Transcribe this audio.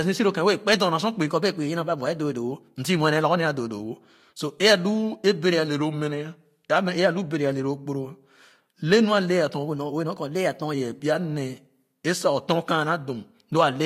si so lo ken wɛɛ kpe dorna sor kpugi because bee kpugi e ima aba m wɛɛ doo a doo m si mue nee lorgor nee a doo doo wo so e alu bɛrɛ ale lo mene a me ne alo bɛrɛ ale o kporo le nu a ma dɔn bu nyorne nor kɔ le a tɔn yee pya nee a sa o tɔn kaana dum lo a lɛɛ